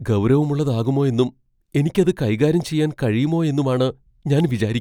ഗൗരവമുള്ളതാകുമോ എന്നും എനിക്ക് അത് കൈകാര്യം ചെയ്യാൻ കഴിയുമോയെന്നുമാണ് ഞാൻ